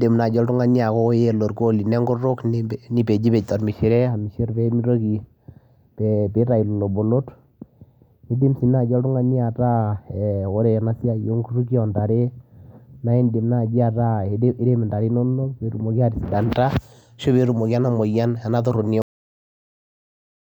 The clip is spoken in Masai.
idim ayelaa orkuo lino enkutuk nipej tolmishire peyiee itayuu irbolot nirem sii itare inonok peyiee etumokii aatisidanita peyiee inguaa entoronii oo